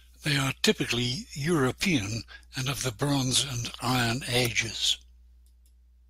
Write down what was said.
They are typically European and of the Bronze and Iron Ages.